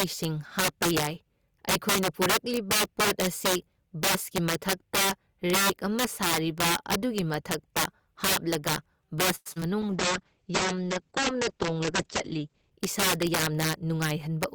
ꯍꯥꯞꯄ ꯌꯥꯏ, ꯑꯩꯈꯣꯏꯅ ꯄꯨꯔꯛꯂꯤꯕ ꯄꯣꯠ ꯑꯁꯤ ꯕꯁꯀꯤ ꯃꯊꯛꯇ ꯔꯦꯛ ꯑꯃ ꯁꯥꯔꯤꯕ ꯑꯗꯨꯒꯤ ꯃꯊꯛꯇ ꯍꯥꯞꯂꯒ ꯕꯁ ꯃꯅꯨꯡꯗ ꯌꯥꯝꯅ ꯀꯣꯝꯅ ꯇꯣꯡꯂꯒ ꯆꯠꯂꯤ, ꯏꯁꯥꯗ ꯌꯥꯝꯅ ꯅꯉꯥꯏꯍꯟꯕ